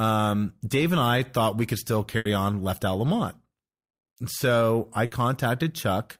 um, Dave and I thought we could still carry on Left Out Lamont. So I contacted Chuck